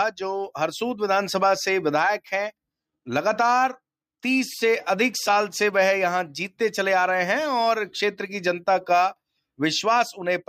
जो हरसूद विधानसभा से विधायक हैं लगातार 30 से अधिक साल से वह यहाँ जीतते चले आ रहे हैं और क्षेत्र की जनता का विश्वास उन्हें